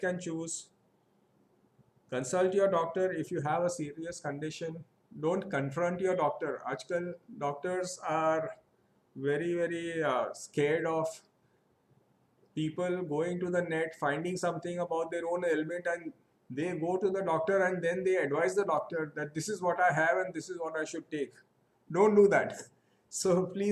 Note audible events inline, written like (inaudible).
and choose. Consult your doctor if you have a serious condition don't confront your doctor. Article doctors are very, very uh, scared of people going to the net, finding something about their own ailment, and they go to the doctor and then they advise the doctor that this is what I have and this is what I should take. Don't do that. (laughs) So please